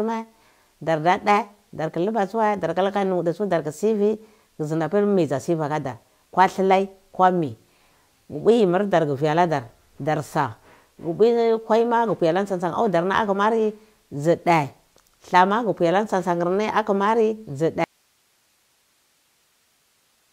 sumae darda dae darku luba tsuwae darku luba nuna tsu darku sivi ghu dzindin apir mi dza tsivi akadar kwa tsyai kwa mi ghu mpwi yimmir dar ghu via aladar dars a kvi ma gu pwi alar tsan tsan avda akuma ri dzi dhe ahla ma gu pwi alar tsan tsan nyir ni akamari dzi dher